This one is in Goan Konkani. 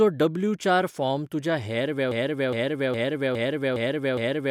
डब्ल्यू चार फॉर्म तुज्या हेर वेवसाय